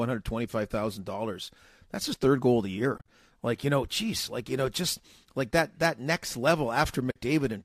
one hundred twenty-five thousand dollars. That's his third goal of the year. Like you know, geez, like you know, just like that that next level after McDavid and